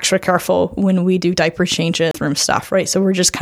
extra careful when we do diaper changes bathroom stuff, right? So we're just kind